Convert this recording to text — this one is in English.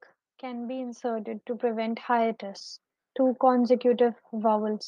can be inserted to prevent hiatus, two consecutive vowel